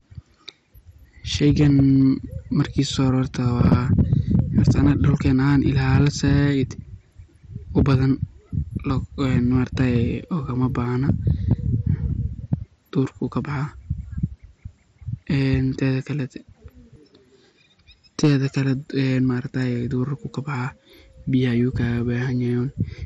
Sheeygan markisa horta wa hoorta anga dulkena ahan saait u bathan maargtahay ugama bahna duur ayu kabaxaa ee tetha kaleto ee maaragtay durarka ayu kabaxaa biyaha ayu kagabahanyahay,